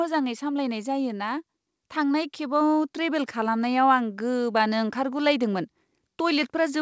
मोजाङै सामलायनाय जायो ना? थांनाय खेबाव ट्रेभेल खालामनायाव आं गोबानो ओंखारगुलायदोंमोन! टयलेटफोरा